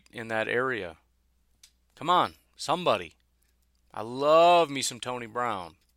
in that area. Come on, somebody. I love me some Tony Brown